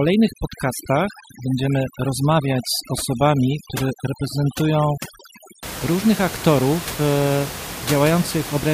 kolejnych podcastach będziemy rozmawiać z osobami, które reprezentują różnych aktorów e, działających w obrębie